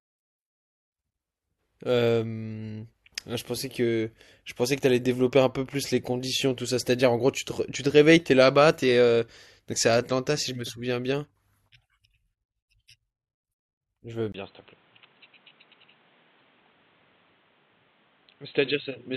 Euh, là, je pensais que je pensais que t'allais développer un peu plus les conditions, tout ça. C'est-à-dire, en gros, tu te, re- tu te réveilles, t'es là-bas, t'es euh, donc c'est à Atlanta, si je me souviens bien. Je veux bien, s'il te plaît. C'est-à-dire ça, mais